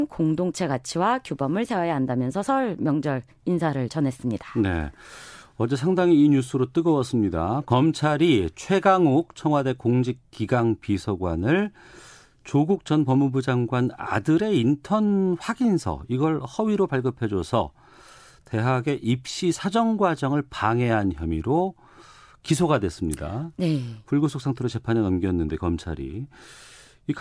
공동체 가치와 규범을 세워야 한다면서 설 명절 인사를 전했습니다. 네. 어제 상당히 이 뉴스로 뜨거웠습니다. 검찰이 최강욱 청와대 공직기강 비서관을 조국 전 법무부 장관 아들의 인턴 확인서 이걸 허위로 발급해줘서 대학의 입시 사정 과정을 방해한 혐의로 기소가 됐습니다. 네. 불구속 상태로 재판에 넘겼는데 검찰이 이